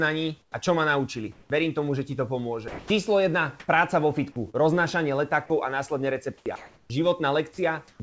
zamestnaní a čo ma naučili. Verím tomu, že ti to pomôže. Číslo 1. Práca vo fitku. Roznášanie letákov a následne recepcia. Životná lekcia.